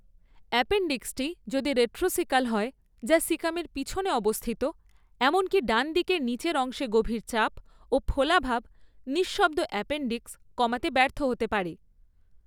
অ্যাপেণ্ডিক্সটি যদি রেট্রোসিকাল হয় যা সিকামের পিছনে অবস্থিত, এমনকি ডানদিকের নীচের অংশে গভীর চাপও ফোলাভাব নিঃশব্দ অ্যাপেণ্ডিক্স কমাতে ব্যর্থ হতে পারে।